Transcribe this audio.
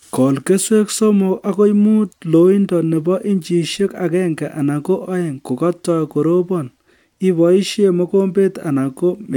Kol keswek somok agoi muut loindo nebo inchishek agenge anan ko oeng kokatoi korobon iboisie mokomber anan ko